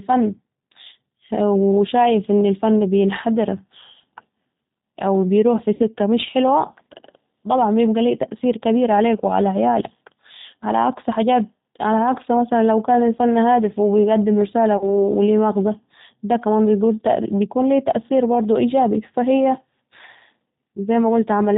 بالفنو شايف أن الفن بينحدر و بيروح في سكه مش حلوه طبعاً بيكون ليه تأثير كبير عليك و على عيالك على عكس حجات ، على عكس مثلاً لو كان الفن هادف و ليه مغذي ده بيكون ليه تأثير إيجابي ،فهي زي مقولت عمليه